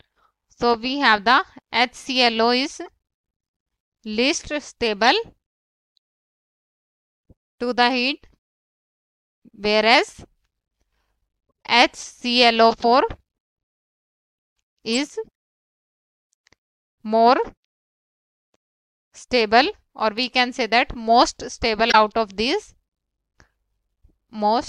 So we have the HClO is least stable to the heat whereas HClO4 is more stable or we can say that most stable out of these most